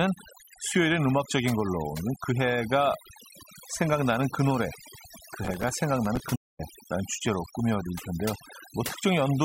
수요일엔 음악적인 걸로 오늘은 그 해가 생각나는 그 노래 그 해가 생각나는 그 노래라는 주제로 꾸며드릴 텐데요. 뭐 특정